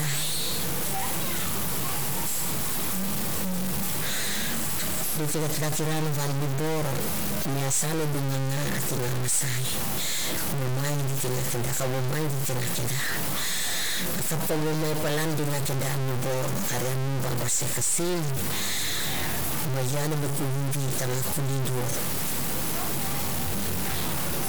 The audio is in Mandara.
Di te nga tlakiran va an mi bor mi asan e lunganga ate nga masai bu mai di te nga kenda, kavo mai di te nga kenda, kap kavo mai palan di nga kenda an mi bor are ian mo an ba baser kasin ma ian mi kuvivi ta nga kuli dur.